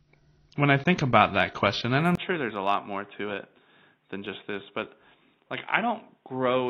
when I think about that question, and I'm sure there's a lot more to it than just this, but like I don't grow